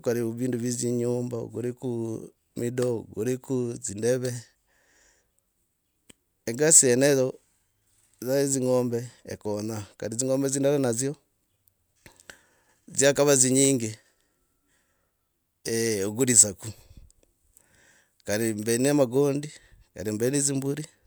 karii vndu vya ndzinyumba okuriko midoo okuriko dzi ndeve. egasi yenedza dza ya dzingombe okonya kari dzingombe dzya ndarinadzyo dzakava dzinyingi eeh ogulidzako kari mbe na magond kari mbe ne dzimburi